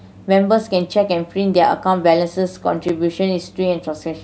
members can check and print their account balances contribution history and transaction